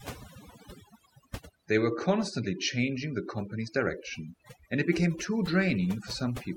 They were constantly changing the company's direction, and it became too draining for some people.